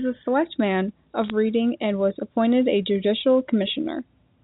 a selectman of Reading and was appointed a judicial commissioner.